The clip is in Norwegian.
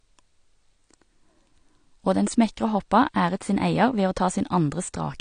Og den smekre hoppa æret sin eier ved å ta sin andre strake